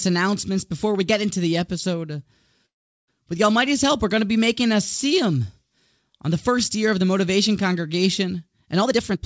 announcements before we get into the episode. With the Almighty's help, we're going to be making a siyum on the first year of the Motivation Congregation and all the different